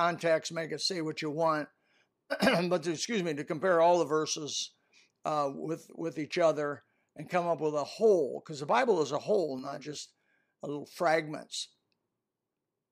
context, make it say what you want but to, excuse me, to compare all the verses uh, with with each other and come up with a whole, because the Bible is a whole, not just a little fragments.